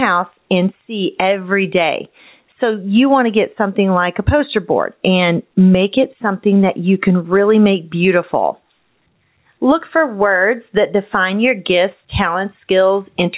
house and see every day. So you want to get something like a poster board and make it something that you can really make beautiful. Look for words that define your gifts, talents, skills,